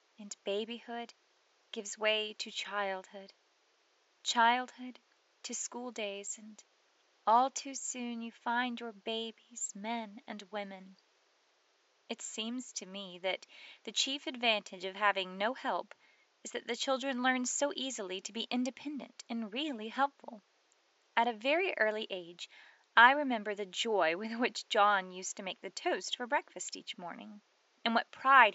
and babyhood gives way to childhood, childhood to school days, and all too soon you find your babies men and women it seems to me that the chief advantage of having no help is that the children learn so easily to be independent and really helpful. At a very early age, I remember the joy with which John used to make the toast for breakfast each morning, and what pride